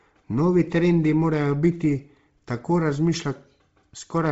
Novi trendi morajo biti, tako razmišlja skoraj